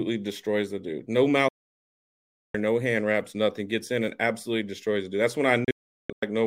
destroys the dude. No mouthpiece, no hand wraps, nothing. Gets in and absolutely destroys the dude. That's when I knew I was like, no